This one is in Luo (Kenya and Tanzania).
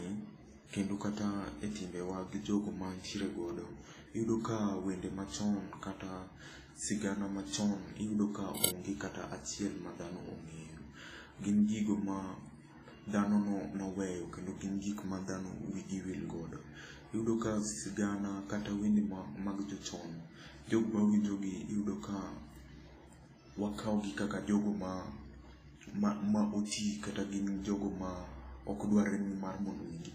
kendo kata e timbewa gi jogo mantiere godo, iyudo ka wende machon kata sigana machon, iyudo ka onge kata achiel ma dhano ongeyo, gin gigo ma dhano noweyo kendo gin gigo ma dhano wigi wil godo. Iyudo ka sigana kata wende mag jochon jokma winjogi iyudo ka wakaw gi kaka jogo ma otii kata gin jogo ma okdwarre ni mar mondo mi